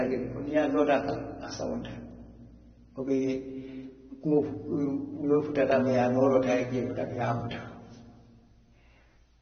a je la. fo niŋ a li loota a kaŋ a sawunta; ubiyeŋ, wuloolu futata a ma. i ye a nooroo taa, i ye muta, i ye a muta;